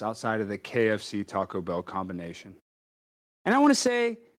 outside of the KFC Taco Bell combination. And I want to say,